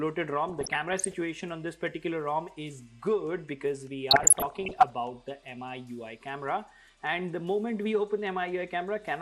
debloated ROM. The camera situation on this particular ROM is good because we are talking about the MIUI camera. And the moment we open MIUI camera, cannot